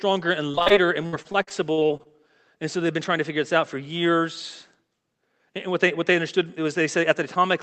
stronger, and lighter and more flexible. And so they've been trying to figure this out for years. And what they, what they understood was they say at the atomic